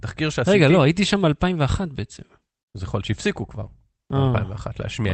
שעשיתי. רגע, לא, הייתי שם ב-2001 בעצם. אז יכול להיות שהפסיקו כבר, אה. ב-2001, להשמיע